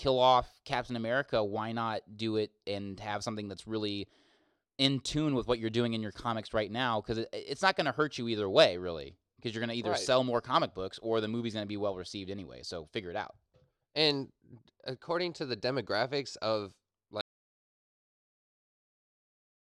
kill off Captain America, why not do it and have something that's really in tune with what you're doing in your comics right now? Because it, it's not gonna hurt you either way, really. Because you're gonna either right. sell more comic books or the movie's gonna be well received anyway. So figure it out. And according to the demographics of like